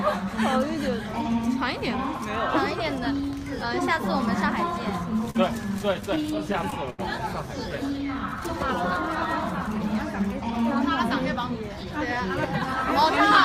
长一点的，长一点的，没有，长一点的。下次我们上海见。对对对，下次我们上海见。发了港粤宝米，对啊，我发